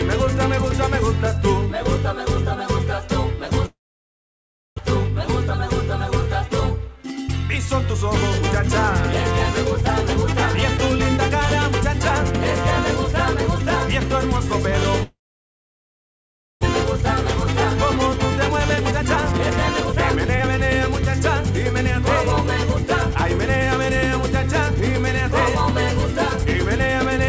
me gusta, me gusta, me gusta tú. Me gusta, me gusta, me gusta. ojos, muchacha. Y es que me gusta, me gusta. Y es tu linda cara, muchacha. es que me gusta, me gusta. Y es tu hermoso pelo, me gusta, me gusta. Como tú te mueves, muchacha. Y es que me gusta. Y menea, menea, muchacha. Y menea Como me gusta. Ay, menea, menea, muchacha. Y menea Como me gusta. Y menea, menea,